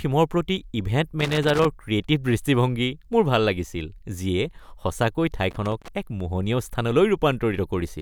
থিমৰ প্ৰতি ইভেণ্ট মেনেজাৰৰ ক্ৰিয়েটিভ দৃষ্টিভংগী মোৰ ভাল লাগিছিল, যিয়ে সঁচাকৈ ঠাইখনক এক মোহনীয় স্থানলৈ ৰূপান্তৰিত কৰিছিল।